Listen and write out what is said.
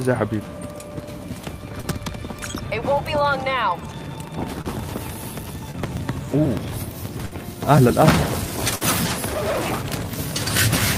عايز يا حبيبي اهلا اهلا